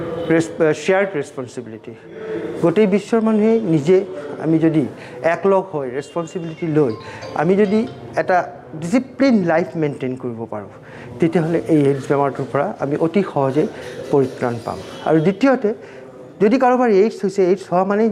shared responsibility গোটেই বিশ্বৰ মানুহে নিজে আমি যদি একলগ হৈ ৰেচপনচিবিলিটি লৈ আমি যদি এটা ডিচিপ্লিন লাইফ মেইনটেইন কৰিব পাৰোঁ তেতিয়াহ'লে এই এইডছ বেমাৰটোৰ পৰা আমি অতি সহজে পৰিত্ৰাণ পাম আৰু দ্বিতীয়তে যদি কাৰোবাৰ এইডছ হৈছে এইডছ হোৱা মানেই